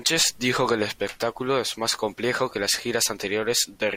Sánchez dijo que el espectáculo es más complejo que las giras anteriores de